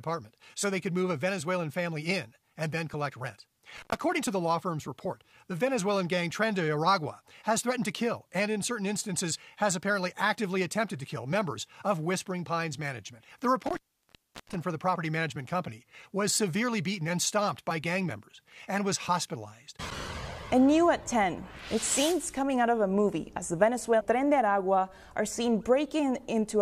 apartment so they could move a Venezuelan family in and then collect rent. According to the law firm's report, the Venezuelan gang Tren de Aragua has threatened to kill and, in certain instances, has apparently actively attempted to kill members of Whispering Pines Management. The report for the property management company was severely beaten and stomped by gang members and was hospitalized. And new at 10, it's scenes coming out of a movie as the Venezuelan Tren de Aragua are seen breaking into